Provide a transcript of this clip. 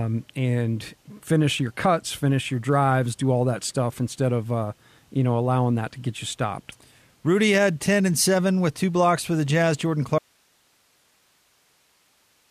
um, and finish your cuts, finish your drives, do all that stuff instead of uh, you know allowing that to get you stopped. Rudy had 10 and 7 with two blocks for the Jazz. Jordan Clarkson